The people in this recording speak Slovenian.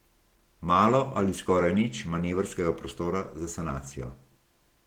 Malo ali skoraj nič manevrskega prostora za sanacijo.